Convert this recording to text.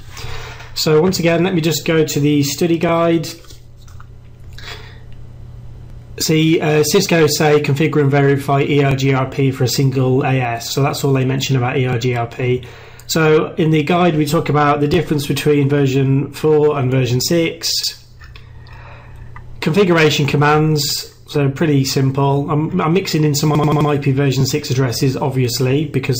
So once again, let me just go to the study guide. See, uh, Cisco say configure and verify EIGRP for a single AS. So that's all they mention about EIGRP. So in the guide, we talk about the difference between version 4 and version 6, configuration commands, so pretty simple. I'm, I'm, mixing in some IP version 6 addresses, obviously, because